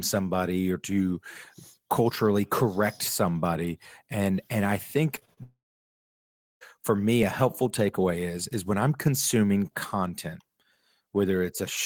somebody or to culturally correct somebody. And and I think for me, a helpful takeaway is is when I'm consuming content, whether it's a